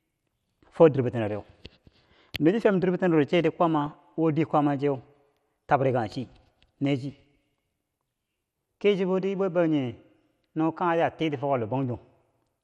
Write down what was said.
fo dor bitinere no chi fiyamwo dot bitinero cheri kwaama, wo diikwama cheu ne chi, tabre kanghe chi nee chi, kebo chiri bwe bangjinghe no kanghe ya a titi ka fo lohbangjong,